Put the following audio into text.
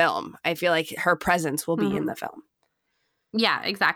film. I feel like her presence will be mm-hmm. in the film. Yeah, exactly.